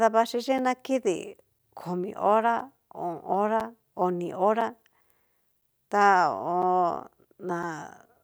davachí ta kini o'on hora komi hora, ta ho o on.